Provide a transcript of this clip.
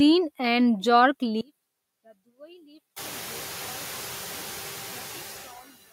clean and jerk lift र दुवै लिफ्टको योगफलका लागि प्रत्येक तौलवर्गमा